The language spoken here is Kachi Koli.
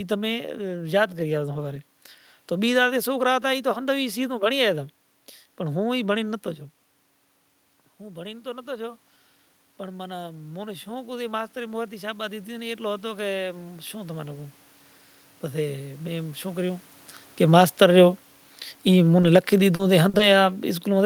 ای تمے یاد کری آوو جو ھوارے۔ تو بیجا تے سوکرا ھتا ای تو ہم دا ایسی نوں بھنڑیائے دا۔ پڑں موں ان بھنڑن نتہ جوں۔ موں بھنڑن توں نتہ جوں پڑں منا مونے شھو کوھوئے کہ ماسترے مورے تے شاباشی دیدھی این جو ایٹلو ھتو کہ شوں تمنے کہوں۔ پسے ایم شوں کریوں کہ ماستر رہیو۔ این مونے لکھی دھیدوں دے ھدائے آپ اسکول نا جیٹلا